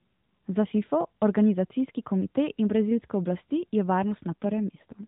Za Fifo, organizacijski komite in brazilske oblasti je varnost na prvem mestu.